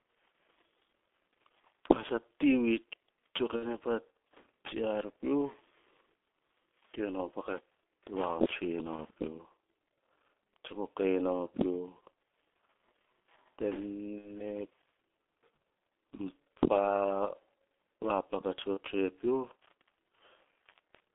Pasa ti vi tsue pa tsiar pio, tenau pa ka vahots tsei nor pio, tsuk ko kai nor pio. Taim nene pa vapaka tsoe tsoe pio,